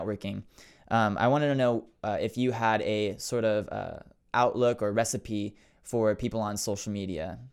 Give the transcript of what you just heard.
networking. Um, I wanted to know uh, if you had a sort of uh, outlook or recipe for people on social media.